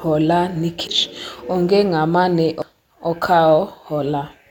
hola nikech onge ng'ama ne okawo hola